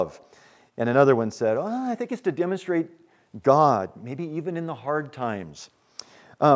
And another one said, oh, I think it's to demonstrate God, maybe even in the hard times.